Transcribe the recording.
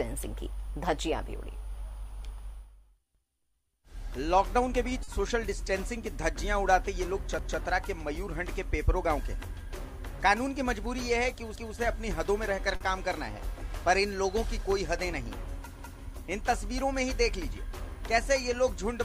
distancing की धज्जियां भी उड़ी लॉकडाउन के बीच सोशल डिस्टेंसिंग की धज्जियां उड़ाते ये लोग चतरा के मयूरहंड के पेपरों गांव के कानून की मजबूरी यह है कि उसे अपनी हदों में रहकर काम करना है पर इन लोगों की कोई हदें नहीं है इन तस्वीरों में ही देख लीजिए कैसे ये लोग झुंड